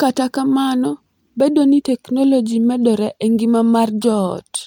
Kata kamano, bedo ni teknoloji medore e ngima mar joot .